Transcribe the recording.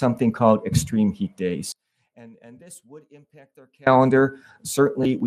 something called extreme heat days. And, and this would impact their calendar. Certainly, we